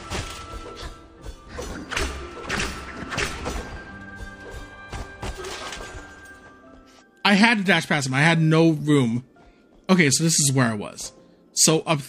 I had to dash past him. I had no room. Okay, so this is where I was. So up